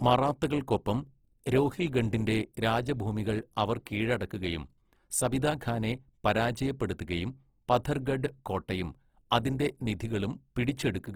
മറാത്തകൾക്കൊപ്പം രോഹിൽഖണ്ഡിന്റെ രാജഭൂമികൾ അവർ കീഴടക്കുകയും സബിത ഖാനെ പരാജയപ്പെടുത്തുകയും പഥർഗഡ് കോട്ടയും അതിന്റെ നിധികളും പിടിച്ചെടുക്കുകയും